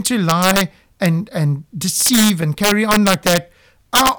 to lie and, and deceive and carry on like that, our